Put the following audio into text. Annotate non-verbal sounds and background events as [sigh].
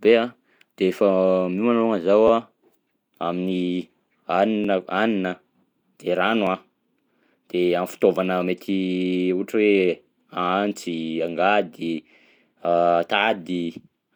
be a de efa miomana longany zaho a amin'ny hanina hanina de rano a de am'fitaovana mety ohatra hoe antsy, angady, [hesitation] tady